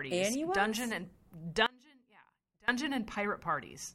Annie dungeon and dungeon and pirate parties.